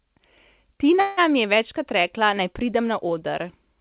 Tina mi je večkrat rekla, naj pridem na oder.